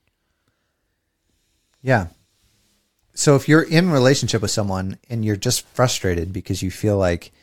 Yeah. So if you're in relationship with someone and you're just frustrated because you feel like,